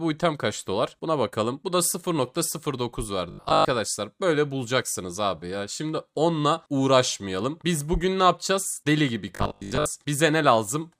Bu item kaç dolar? Buna bakalım. Bu da 0.09 verdi. Arkadaşlar böyle bulacaksınız abi ya. Şimdi onunla uğraşmayalım. Biz bugün ne yapacağız? Deli gibi katlayacağız. Bize ne lazım?